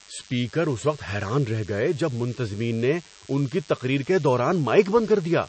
Speaker اس وقت حیران رہ گئے جب منتظمین نے ان کی تقریر کے دوران مائیک بند کر دیا۔